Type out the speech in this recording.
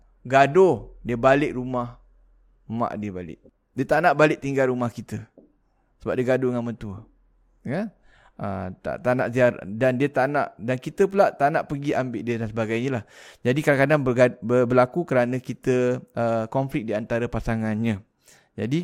Gaduh, dia balik rumah. Mak dia balik. Dia tak nak balik tinggal rumah kita. Sebab dia gaduh dengan mentua. Ya? Ah, tak, tak nak ziar, dan dia tak nak dan kita pula tak nak pergi ambil dia dan sebagainya lah. Jadi kadang-kadang ber, berlaku kerana kita uh, konflik di antara pasangannya. Jadi